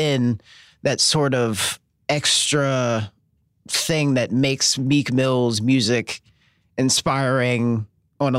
been that sort of extra thing that makes Meek Mill's music inspiring on a